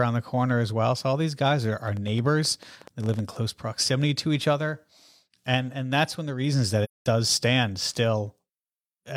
around the corner as well. So all these guys are, are neighbors. They live in close proximity to each other. And and that's one of the reasons that does stand still